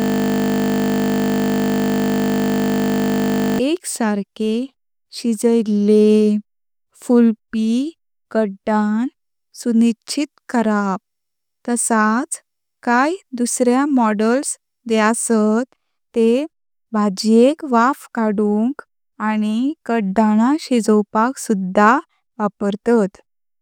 प्रयत्न एकसारके शिजयल्ले, फुलपी कडदान सुनिश्चित करप। तसच काए दुसर्ये मॉडेल्स जे असात तेह भाजियेक वाफ कडूनक आनी कडदाना शिजोवपाक सुद्धा वापरतात।